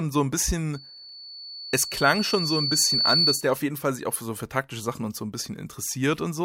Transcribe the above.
so ein bisschen es klang schon so ein bisschen an, dass der auf jeden Fall sich auch für so für taktische Sachen und so ein bisschen interessiert und